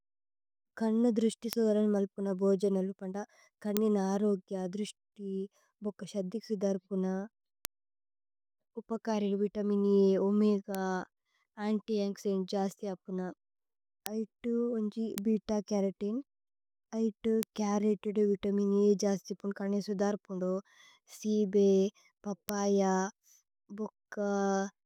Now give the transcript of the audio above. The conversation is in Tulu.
കന്ന ദ്രിശ്തി സുധരന് മല്പുന ബോജന। ലുപന്ദ കന്നിന അരോഗ്യ। ദ്രിശ്തി ബുക്ക ശദ്ദിക് സുധരപുന। ഉപകരില് വിതമിന് അ ഓമേഗ അന്തി। അന്ക്സിനേ ജസ്ഥി അപുന ഐതു ഉന്ജി। ബേത ചരോതേനേ ഐതു കരതിദ് വിതമിനേ അ। ജസ്ഥിപുന് കന്ന സുധരപുന്ദോ ഛ്ഭ് പപയ। ബുക്ക